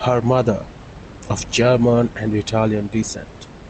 Her mother, of German and Italian descent,